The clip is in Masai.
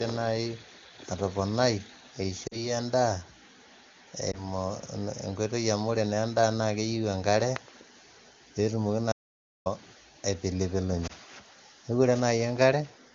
idim nai atoponai eishoi endaa eimu nkoitoi amu ore naa endaa naake eyeu enkare pee etumoki naa apilipilunye. Neeku ore nai enkare